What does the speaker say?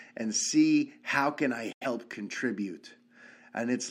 And C, how can I help contribute? And it's